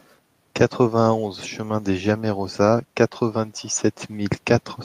quatre-vingt-onze chemin des Jamerosas, quatre-vingt-dix-sept mille quatre